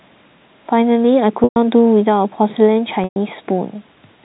finally I could not do without a porcelain Chinese spoon